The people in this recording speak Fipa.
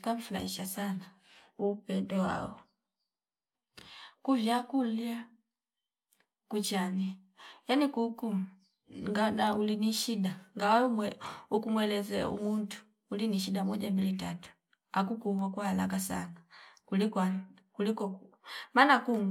chika mfurahisha sana upende wao kuvya kulia kuchani yani kuukum ngada ulini shida ngaumwe uku mweleze umuntu uli ni shida moja mbili tatu akuku vuo kwa haraka sana kuliku wand kuliko kuu maana kuunga